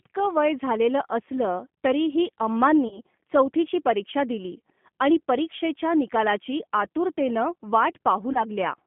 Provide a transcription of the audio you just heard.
इतकं वय झालेलं असलं तरीही अम्मांनी चैाथीची परीक्षा दिली आणि परीक्षेच्या निकालाची आतुरतेनं वाट पाहू लागल्या.